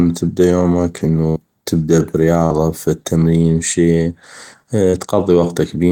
انو تبدا يومك انه تبدا فد رياضه فد تمرين شي تقضي وقتك